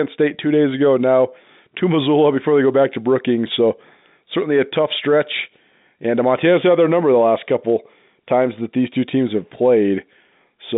State two days ago. And now to Missoula before they go back to Brookings. So certainly a tough stretch. And Montana's had their number the last couple times that these two teams have played.